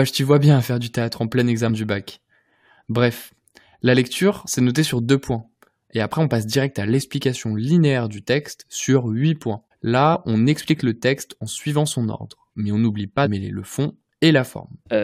je t'y vois bien à faire du théâtre en plein examen du bac. Bref, la lecture, c'est noté sur deux points. Et après, on passe direct à l'explication linéaire du texte sur huit points. Là, on explique le texte en suivant son ordre, mais on n'oublie pas mêler le fond et la forme.